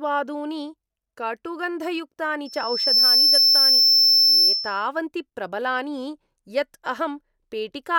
कटुगन्धयुक्तानि च औषधानि दत्तानि, एतावन्ति प्रबलानि यत् अहं पेटिकायाः